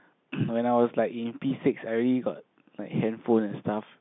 when I was like in P six I already got like handphone and stuff